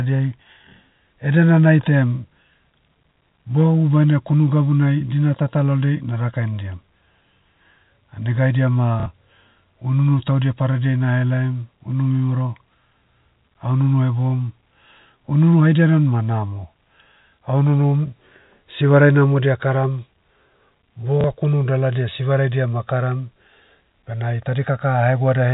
padadiai, edena naitaiam, bogagu baine kunu gabunai dina tata laldai naraka henidiam. Nega haidia ma, ununu taudia padadiai nahelaim, unu memero, aununu heboum. Ununu haidia dan ma namo, oununum, sivarai namodia akaram, boga kunu daladia sivaraidia ma akaram, bena ai tadikaka ahegoada